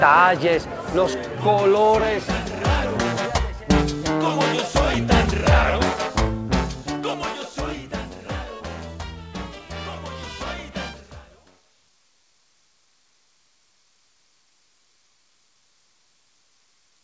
detalles, los colores.